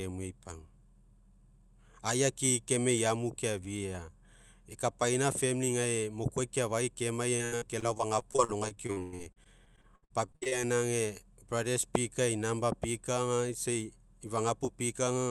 kemue ei pagua. Ai aki'i kamui ei amu keafia, kapaina gae mokuai keafai kemaiaga, kelao fagapu alogai keoge. Papie gaina age pika ei pikaga, isa ei fagapu pikaga